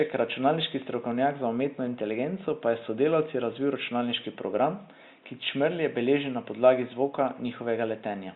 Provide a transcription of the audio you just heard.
računalniški strokovnjak za umetno inteligenco, pa je s sodelavci razvil računalniški program, ki čmrlje beleži na podlagi zvoka njihovega letenja.